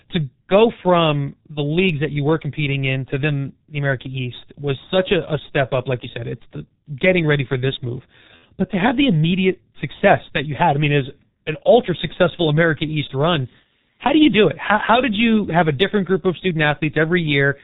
to go from the leagues that you were competing in to then the America East was such a, a, step up, like you said. It's the getting ready for this move. But to have the immediate success that you had, I mean, is an ultra successful America East run, how do you do it? How, how did you have a different group of student athletes every year